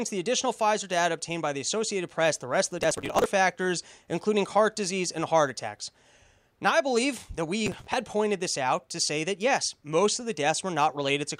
to the additional Pfizer data obtained by the Associated Press, the rest of the deaths were due to other factors, including heart disease and heart attacks. Now, I believe that we had pointed this out to say that yes, most of the deaths were not related to